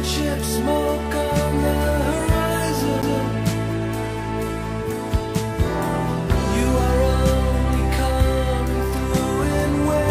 ships smoke